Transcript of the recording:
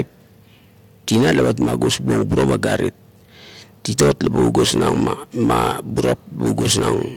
ma burap agarit, tatot ga ba ugosmeng ma burap ga ugosmeng